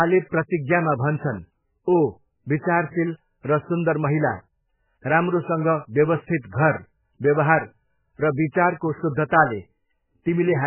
प्रतिज्ञामा भन्छन्, 'ओह! विचारशील र सुन्दर महिला, राम्रोसँग व्यवस्थित घर, व्यवहार र विचारको शुद्धताले, तिमीले